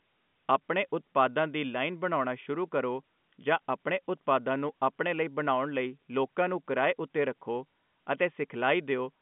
ਆਪਣੇ ਉਤਪਾਦਾਂ ਦੀ ਲਾਈਨ ਬਣਾਉਣਾ ਸ਼ੁਰੂ ਕਰੋ ਜਾਂ ਆਪਣੇ ਉਤਪਾਦਾਂ ਨੂੰ ਆਪਣੇ ਲਈ ਬਣਾਉਣ ਲਈ ਲੋਕਾਂ ਨੂੰ ਕਿਰਾਏ ਉੱਤੇ ਰੱਖੋ ਅਤੇ ਸਿਖਲਾਈ ਦਿਓ